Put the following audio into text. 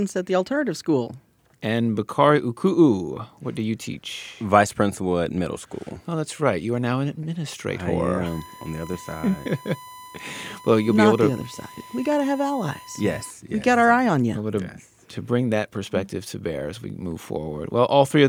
at the alternative school. And Bakari Ukuu, what do you teach? Vice principal at middle school. Oh, that's right. You are now an administrator. I am on the other side. well, you'll Not be able to. the other side. We got to have allies. Yes, yes. We got our eye on you. Yes to bring that mm-hmm. perspective to bear as we move forward? Well, all three of